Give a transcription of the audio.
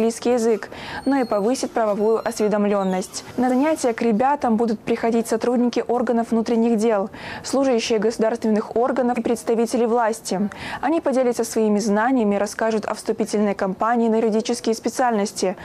английский язык, но и повысит правовую осведомленность. На занятия к ребятам будут приходить сотрудники органов внутренних дел, служащие государственных органов представители власти. Они поделятся своими знаниями, расскажут о вступительной кампании на юридические специальности,